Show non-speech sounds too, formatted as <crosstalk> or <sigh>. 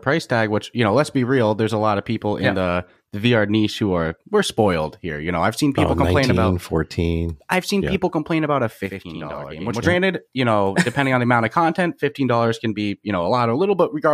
price tag. Which you know, let's be real, there's a lot of people in yeah. the the VR niche who are we're spoiled here. You know, I've seen people oh, complain 19, about fourteen. I've seen yeah. people complain about a fifteen dollar game. Which, yeah. granted, you know, <laughs> depending on the amount of content, fifteen dollars can be you know a lot or a little. But